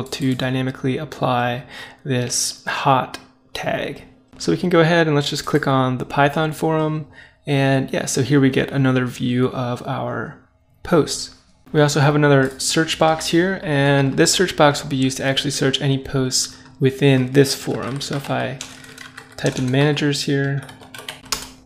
to dynamically apply this hot tag. So we can go ahead and let's just click on the Python forum. And yeah, so here we get another view of our posts. We also have another search box here, and this search box will be used to actually search any posts within this forum. So if I type in managers here,